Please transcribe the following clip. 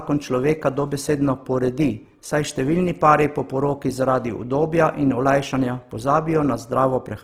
zakon človeka dobesedno poredi, saj številni pari po poroki zaradi udobja in olajšanja pozabijo na zdravo